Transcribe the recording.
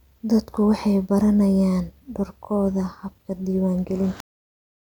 Dadku waxay baranayaan doorkooda habka diiwaangelinta.